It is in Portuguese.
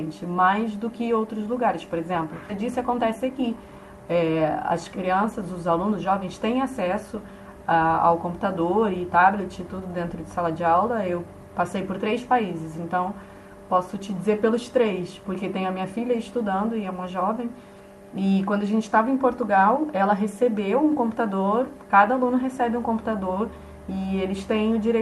mais do que outros lugares. Por exemplo, disse acontece aqui é, as crianças, os alunos jovens têm acesso a- ao computador e tablet e tudo dentro de sala de aula. Eu passei por três países, então posso te dizer pelos três, porque tem a minha filha estudando e é uma jovem, e quando a gente estava em Portugal, ela recebeu um computador, cada aluno recebe um computador e eles têm o direito